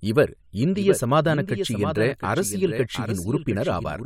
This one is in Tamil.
இவா் இந்திய சமாதான கட்சி என்ற அரசியல் கட்சியின்